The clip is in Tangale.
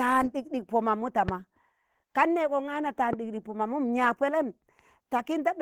tạan ɗik ɗik pọ mamu tama kan nẹẹgo nga na tạan ɗik ɗik, pọ mamụn nyaag pelem takin da